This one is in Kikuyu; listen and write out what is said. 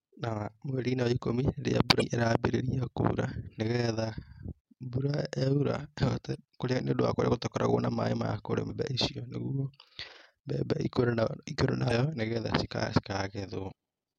na mwerī -inĩ wa īkumī rīrīa mbura īraambererīa kuura nīgetha mbura ya ura īhote nīūndū wa kūorīa gūtakoragwo na maaī makūrīma mbembe īcīo nīguo mbembe īkoree na īyo nīgetha cī kangethwo